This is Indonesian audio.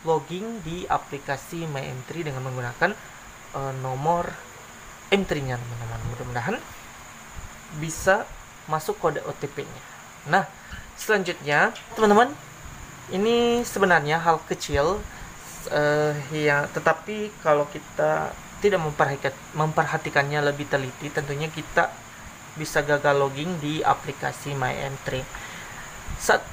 login di aplikasi my entry dengan menggunakan uh, nomor entry-nya teman-teman mudah-mudahan bisa masuk kode OTP-nya nah selanjutnya teman-teman ini sebenarnya hal kecil uh, ya tetapi kalau kita tidak memperhatikannya lebih teliti tentunya kita bisa gagal logging di aplikasi my 3 saat